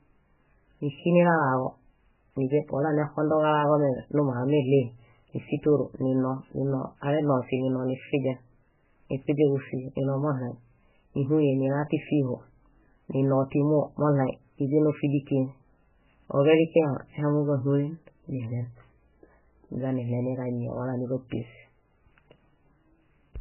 níxi niġalaġo, níḃe wala nexondoġalaġo mem númuhameɭee nísitoro, nino, nino. Aleno, sinino, nifiźen, nífiźenġusii, ninomoɭãi. Níhuyen nila tífiiho, nino tímoo moɭãi níḃenofidikien. Oḃelikiẽho, áihaŋuġaɭulen niɭen, niźaniɭeniġañie wala níġapies.